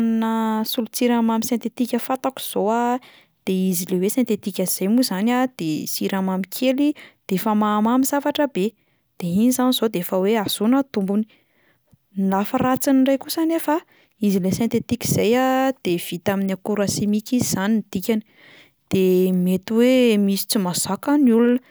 fampiasana solon-tsiramamy sentetika fantako zao a, de izy le hoe sentetika zay moa zany a, de siramamy kely de efa mahamamy zavatra be, de iny zany zao de efa hoe ahazoana tombony, ny lafy ratsiny indray kosa anefa, izy le sentetika zay a de vita amin'ny akora simika izy zany ny dikany, de mety hoe misy tsy mazaka ny olona,